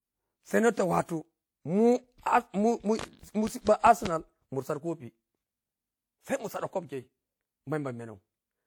sene whe ta watu mu siɓɓa arsenal mur saɗi kopi sai u saɗo cup kei ma yamba menou